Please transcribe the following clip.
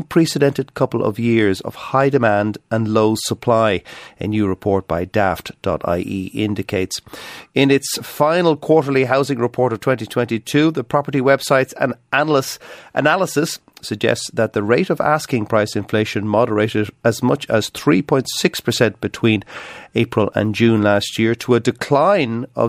unprecedented couple of years of high demand and low supply. A new report by daft.ie indicates. In its final quarterly housing report of 2022, the property websites and analysis analysis suggests that the rate of asking price inflation moderated as much as 3.6% between April and June last year to a decline of